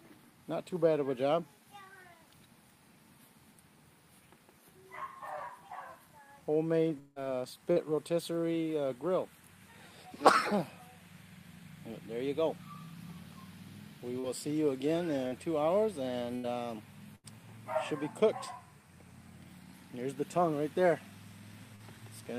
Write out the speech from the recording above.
not too bad of a job. Homemade uh, spit rotisserie uh, grill. there you go. We will see you again in two hours, and um, should be cooked. Here's the tongue right there. It's gonna